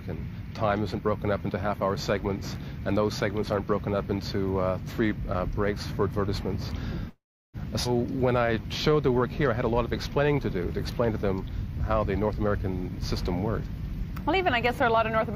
American. Time isn't broken up into half-hour segments, and those segments aren't broken up into uh, three uh, breaks for advertisements. So when I showed the work here, I had a lot of explaining to do to explain to them how the North American system worked. Well, even I guess there are a lot of North